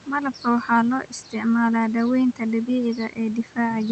Malabka waxaa loo isticmaalaa daawaynta dabiiciga ah ee difaaca